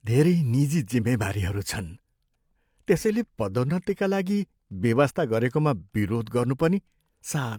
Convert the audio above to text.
धेरै निजी जिम्मेवारीहरू छन्, त्यसैले पदोन्नतिका लागि बेवास्ता गरेकामा विरोध गर्नु पनि साह्रै